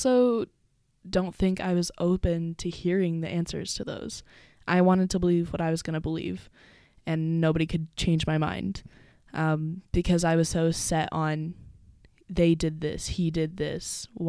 also don't think I was open to hearing the answers to those. I wanted to believe what I was going to believe, and nobody could change my mind um, because I was so set on they did this, he did this,